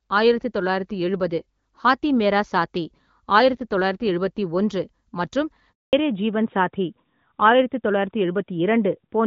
ஆயிரத்து தொள்ளாயிரத்தி எழுபது, ஹாத்தி மேரே சாத்தி ஆயிரத்து தொள்ளாயிரத்தி எழுபத்தி ஒன்று மற்றும் மேரே ஜீவன் சாத்தி ஆயிரத்து தொள்ளாயிரத்தி எழுபத்தி இரண்டு போன்ற